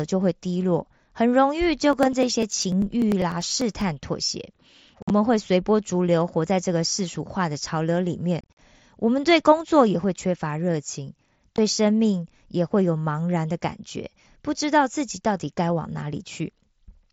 就会低落。很容易就跟这些情欲啦、试探、妥协，我们会随波逐流，活在这个世俗化的潮流里面。我们对工作也会缺乏热情，对生命也会有茫然的感觉，不知道自己到底该往哪里去。